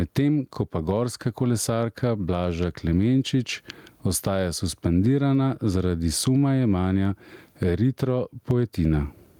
medtem ko pa gorska kolesarka Blaža Klemenčič ostaja suspendirana zaradi suma jemanja eritropoetina.